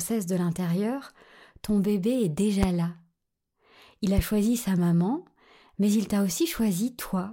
grossesse de l'intérieur, ton bébé est déjà là. Il a choisi sa maman, mais il t'a aussi choisi toi